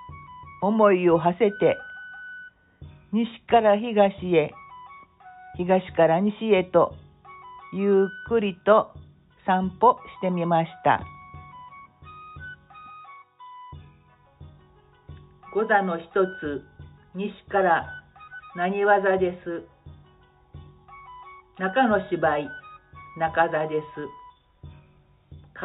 思いを馳せて西から東へ東から西へとゆっくりと散歩してみました。五座の一つ西から何技です中の芝居中座です